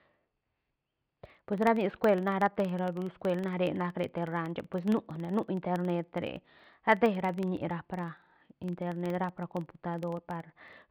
pues ra biñi scuel na rate ra ro llü scuel na re nac re te ranche pues nu ne nu internet re ra te ra biñi ra pra internet ra pra computador par